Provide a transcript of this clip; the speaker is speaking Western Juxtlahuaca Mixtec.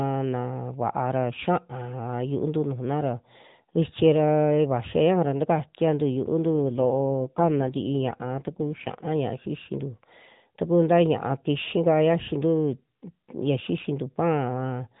sana'na va'a ra xiaa yu'untu nujuna ra vichi raa vachia ñaja ra takatiantu yu'untu loo kana tii ña'a, taku xia'a ña'a xixintu, taku taa ña'a kixi'ka yaxintu ya xixintu panva